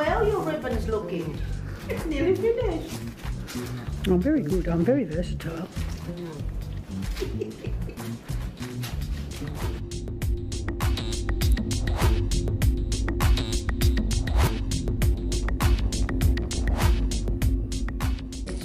well your ribbon's looking. It's nearly finished. I'm very good. I'm very versatile.